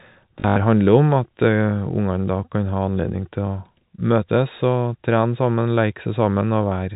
det her handler om, at ungene da kan ha anledning til å møtes og trene sammen, leik seg sammen og vær